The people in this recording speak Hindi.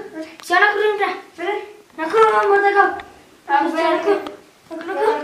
सियोना को रूम रे रे नको मजा का राम से नको नको